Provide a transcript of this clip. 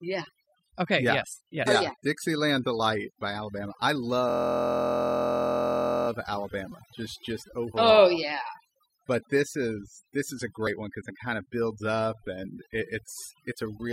Yeah. Okay. Yeah. Yes. Yes. Yeah. Oh, yeah. Dixieland Delight by Alabama. I love Alabama. Just just overall. Oh yeah. But this is this is a great one because it kind of builds up and it, it's it's a really